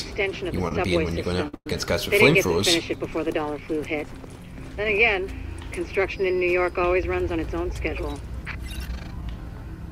you want to be in when you're going up against guys with flamethrowers. finish it before the dollar flu hit. Then again, construction in New York always runs on its own schedule.